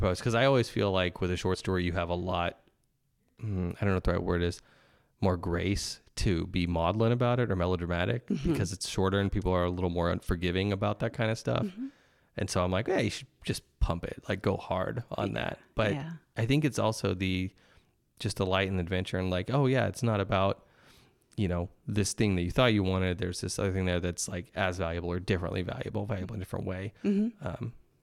approach because I always feel like with a short story you have a lot. Mm, I don't know what the right word is. More grace to be maudlin about it or melodramatic mm-hmm. because it's shorter and people are a little more unforgiving about that kind of stuff. Mm-hmm. And so I'm like, hey, you should just pump it, like go hard on that. But yeah. I think it's also the just the light and adventure and like, oh yeah, it's not about you know this thing that you thought you wanted. There's this other thing there that's like as valuable or differently valuable, valuable in a different way. Mm-hmm. Um,